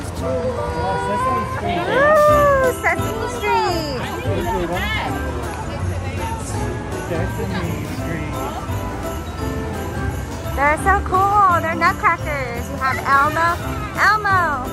Oh, Sesame Street. They're so cool. They're nutcrackers. You have Elmo, Elmo,